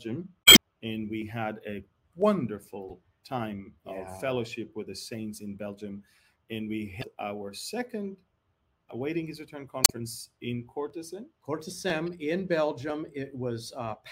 belgium and we had a wonderful time of yeah. fellowship with the saints in belgium and we held our second awaiting his return conference in Kortessem. Kortessem in Belgium. It was uh,